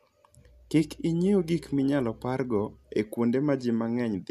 Kik ing'iew gik minyalo pargo e kuonde ma ji mang'eny